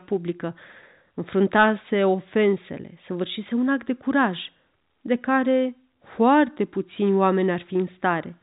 publică, înfruntase ofensele, săvârșise un act de curaj, de care foarte puțini oameni ar fi în stare –